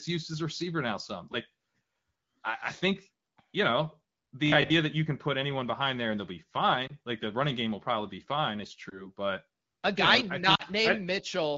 used as receiver now some. Like, I, I think, you know, the idea that you can put anyone behind there and they'll be fine, like the running game will probably be fine, is true. But a guy you know, not think, named I, Mitchell